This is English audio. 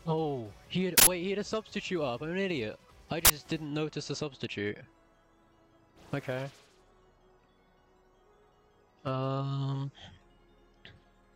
Oh, he had- wait, he had a substitute up, I'm an idiot. I just didn't notice the substitute. Okay. Um...